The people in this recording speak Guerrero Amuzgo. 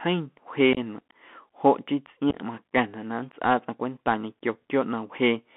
jeeⁿ wjeenaꞌ joꞌ chii tsꞌiaaⁿꞌ macaⁿnaꞌ na nntsꞌaa tsꞌaⁿ cwenta ñequio quiooꞌ na wjee